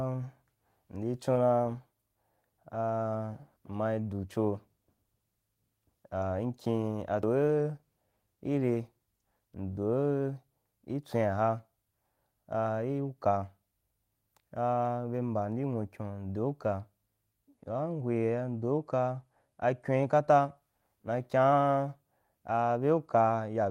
mndi chon dan a mmai ducho a mkye ire m doi i tsuenaha, a i uka a be mbam i nwu kyun m doi uka waam hwe mdvi ukaa akyoin waam hwe mdoi ukaa akyoin kata, na kyaan a beula ya